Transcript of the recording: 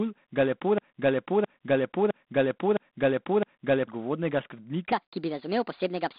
ga lepo odgovornega skrbnika, ki bi razumel posebnega